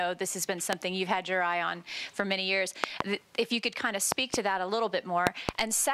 know this has been something you've had your eye on for many years. If you could kind of speak to that a little bit more. And